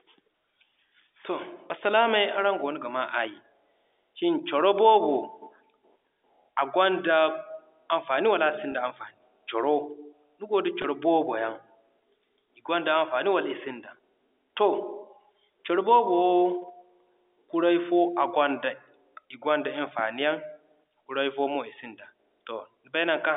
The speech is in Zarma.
To arsilaamay araŋ goono ga maa aayi. Coro boobo a gonda anfani wala a sinda anfani? Coro ni gonda coro boobo yaŋ, i gonda anfani wala i sinda? To, coro boobo kurey fo a gonda i gonda hinfani yaŋ kurey fo mo i sinda. To ni bay naŋ kaŋ